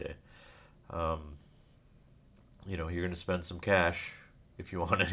today. Um, you know, you're going to spend some cash if you want